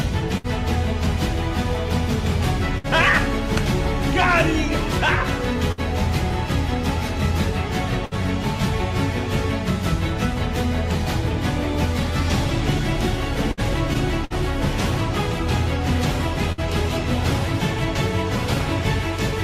Ha! Got Ha! Ah!